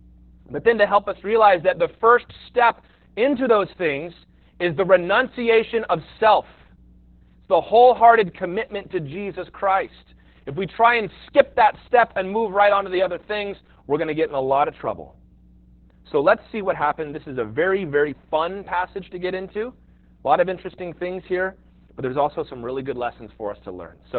But then to help us realize that the first step into those things is the renunciation of self. It's the wholehearted commitment to Jesus Christ. If we try and skip that step and move right on to the other things, we're going to get in a lot of trouble. So let's see what happened. This is a very, very fun passage to get into. A lot of interesting things here, but there's also some really good lessons for us to learn. So